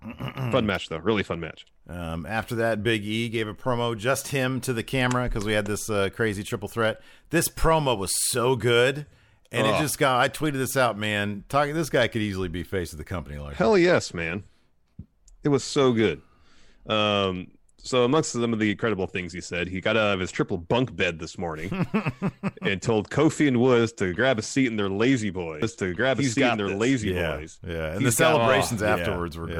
fun match, though. Really fun match. Um, after that, Big E gave a promo, just him to the camera, because we had this uh, crazy triple threat. This promo was so good. And oh. it just got, I tweeted this out, man. Talking, this guy could easily be face of the company. Like, hell yes, man. It was so good. Um, so, amongst some of the incredible things he said, he got out of his triple bunk bed this morning and told Kofi and Woods to grab a seat in their lazy boys. He's got this. Yeah, yeah, and the celebrations oh. afterwards were